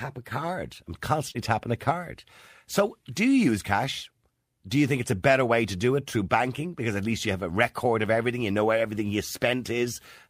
tap a card. I'm constantly tapping a card. So, do you use cash? Do you think it's a better way to do it through banking? Because at least you have a record of everything. You know where everything you spent is,